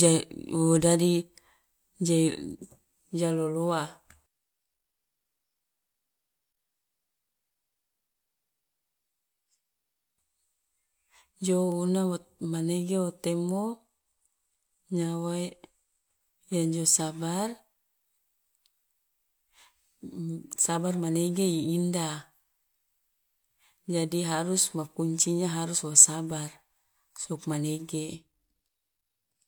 wo dadi jei ja loloa, jou una wo manege o temo nyawa ya- yang jo sabar, sabar manege i indah jadi harus wa kuncinya harus wo sabar, sugmanege.